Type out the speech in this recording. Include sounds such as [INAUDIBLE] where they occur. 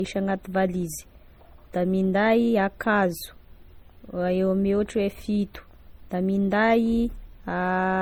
ahisy agnaty valizy da minday akanzo eo amy ohatry hoe fito da minday [HESITATION]